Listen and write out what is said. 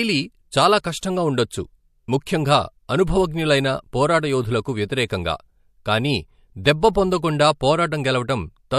చాలా కష్టంగా ఉండొచ్చు, ముఖ్యంగా అనుభవజ్ఞులైన పోరాట యోధులకు వ్యతిరేకంగా, కానీ దెబ్బ పొందకుండా పోరాటం గెలవడం